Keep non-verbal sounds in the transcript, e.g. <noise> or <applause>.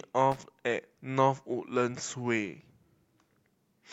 off at North Woodlands Way <noise>